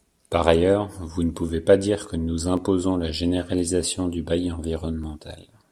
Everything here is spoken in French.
Par ailleurs, vous ne pouvez pas dire que nous imposons la généralisation du bail environnemental.